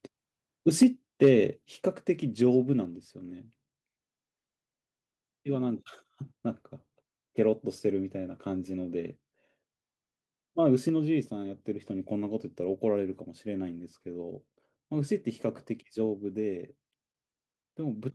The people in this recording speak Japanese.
牛って比較的丈夫なんですよね。牛はなんか、なんか、ケロッとしてるみたいな感じので、まあ、牛のじいさんやってる人にこんなこと言ったら怒られるかもしれないんですけど、まあ、牛って比較的丈夫で、でも豚